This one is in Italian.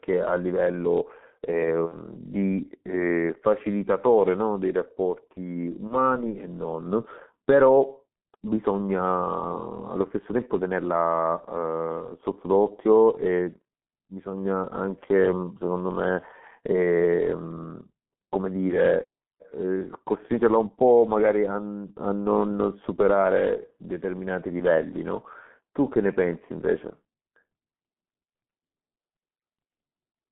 a livello eh, di eh, facilitatore, no, dei rapporti umani e non, però bisogna allo stesso tempo tenerla eh, sotto d'occhio e bisogna anche, secondo me, ehm, come dire eh, costringerla un po' magari a, a non, non superare determinati livelli, no? Tu che ne pensi invece?